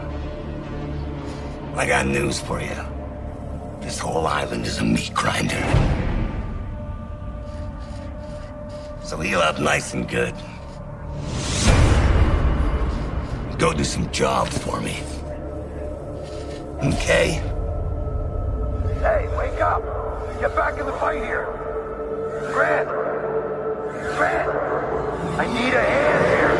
I got news for you. This whole island is a meat grinder. So heal up nice and good. Go do some jobs for me. Okay? Hey, wake up! Get back in the fight here! Grant! Grant! I need a hand!